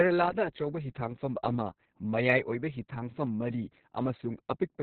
ꯀꯦꯔꯂꯥꯗ ꯑꯆꯧꯕ ꯍꯤꯊꯥꯡꯐꯝ ꯑꯃ, ꯃꯌꯥꯏ ꯑꯣꯏꯕ ꯍꯤꯊꯥꯡꯐꯝ ꯃꯔꯤ, ꯑꯃꯁꯨꯡ ꯑꯄꯤꯛꯄ